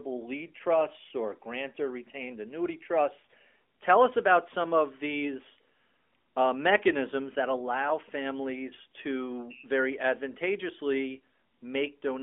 lead trusts or grantor retained annuity trusts. Tell us about some of these uh, mechanisms that allow families to very advantageously make